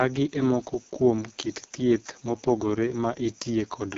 Magi e moko kuom kit thieth mopogore ma itiye kod